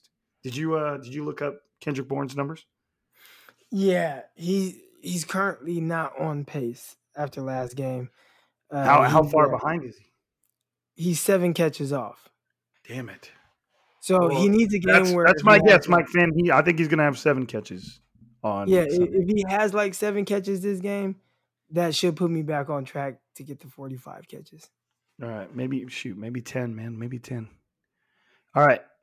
Did you, uh, did you look up Kendrick Bourne's numbers? Yeah, he, he's currently not on pace after last game. Uh, how how far uh, behind is he? He's seven catches off. Damn it! So well, he needs a game that's, where that's my guess, Mike Finn. He I think he's gonna have seven catches on. Yeah, Sunday. if he has like seven catches this game, that should put me back on track to get to forty five catches. All right, maybe shoot, maybe ten, man, maybe ten. All right,